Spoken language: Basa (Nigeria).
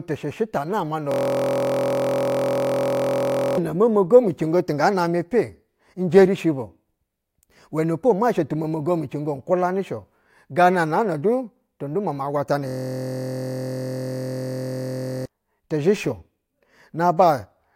tɛshɛshɛ ta nama nofwo na momo gorincindo tu namɛ epe n jerishi bu-o. Uwɛnɛpo masha tu mo gomicingo n kwulanɛ shɛ-o. Ganana du ndumwa ma yuatana tu zhɛshɛ-o. Naba